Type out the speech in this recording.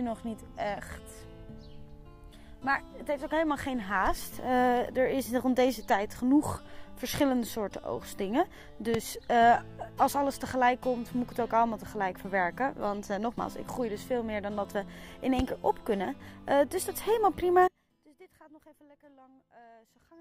nog niet echt. Maar het heeft ook helemaal geen haast. Eh, er is rond deze tijd genoeg verschillende soorten oogstdingen. Dus eh, als alles tegelijk komt, moet ik het ook allemaal tegelijk verwerken. Want eh, nogmaals, ik groei dus veel meer dan dat we in één keer op kunnen. dus dat is helemaal prima.